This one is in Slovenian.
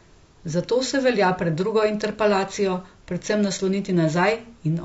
Zato se velja pred drugo interpelacijo predvsem nasloniti nazaj in